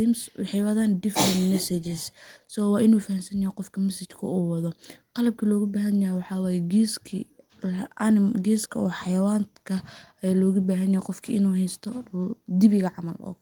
waxay wadhan different messages, so wa in uu fahansanyaho qofka mesajka uu wadho. qalabka logabanyaho waxa way geska xayawanka aa logabahanyahay in uu haysto, diwiga camal oo